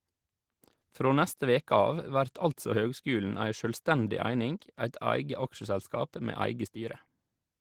Frå neste veke av vert altså høgskulen ei sjølvstendig eining, eit eige aksjeselskap med eige styre.